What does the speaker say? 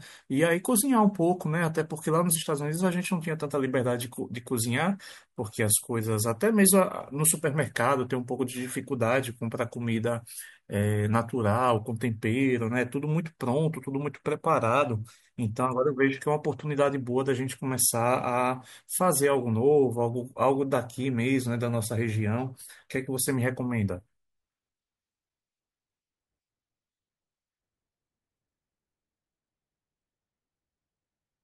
E aí cozinhar um pouco, né? Até porque lá nos Estados Unidos a gente não tinha tanta liberdade de, co- de cozinhar, porque as coisas, até mesmo a- no supermercado, tem um pouco de dificuldade de comprar comida eh, natural, com tempero, né? Tudo muito pronto, tudo muito preparado. Então agora eu vejo que é uma oportunidade boa da gente começar a fazer algo novo, algo, algo daqui mesmo, né? Da nossa região. O que é que você me recomenda?